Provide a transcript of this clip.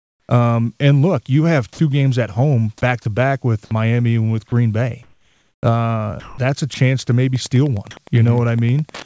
Um, and look, you have two games at home back to back with Miami and with Green Bay. Uh, that's a chance to maybe steal one. You mm-hmm. know what I mean?